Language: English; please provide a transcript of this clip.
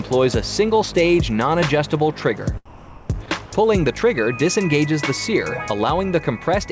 employs a single-stage, non-adjustable trigger. Pulling the trigger disengages the sear, allowing the compressed